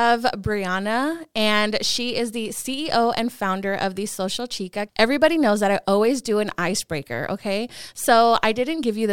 Brianna, and she is the CEO and founder of the Social Chica. Everybody knows that I always do an icebreaker, okay? So I didn't give you